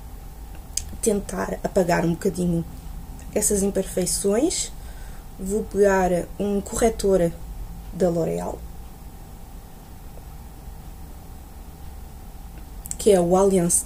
tentar apagar um bocadinho essas imperfeições, vou pegar um corretor da L'Oreal, que é o Alliance